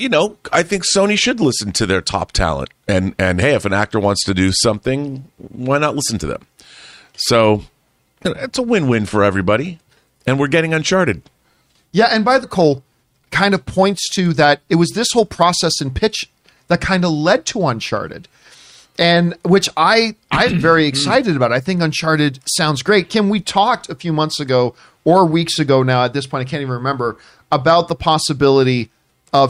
you know. I think Sony should listen to their top talent, and and hey, if an actor wants to do something, why not listen to them? So it's a win-win for everybody, and we're getting Uncharted. Yeah, and by the article kind of points to that it was this whole process and pitch that kind of led to Uncharted and which I I'm very mm-hmm. excited about. I think Uncharted sounds great. Kim, we talked a few months ago or weeks ago now. At this point, I can't even remember about the possibility of